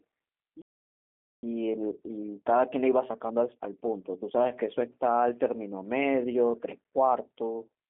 y, el- y cada quien le iba sacando al, al punto. Tú sabes que eso está al término medio, tres cuartos.